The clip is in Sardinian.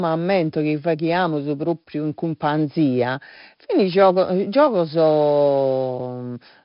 m'ammento chi faghiamus, propriu in cumpanzia fin giogo giogos